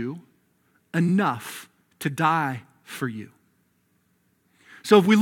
enough to die for you. So, if we